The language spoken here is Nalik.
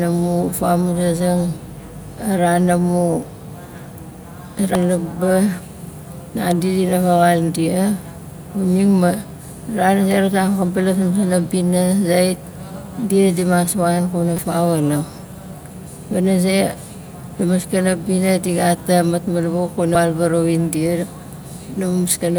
mu famuzazang a ran amu ran laba nandi dina vawaul dia xuning ma a zera zan ka balas la xuna bina zait dia di mas wan kuna fawaulang pana ze la maskana bina di gat a matmalabuk kuna vawaul varauwing dia la maskana